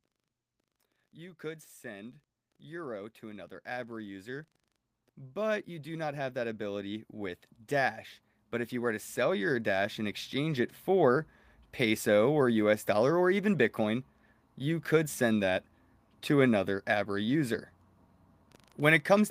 you could send Euro to another Abra user, but you do not have that ability with Dash. But if you were to sell your Dash and exchange it for peso or US dollar or even Bitcoin, you could send that to another Abra user. When it comes